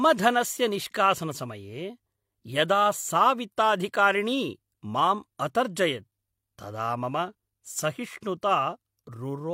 धनस्य निष्कासनसमये यदा सा वित्ताधिकारिणी माम् अतर्जयत् तदा मम सहिष्णुता रुरोज।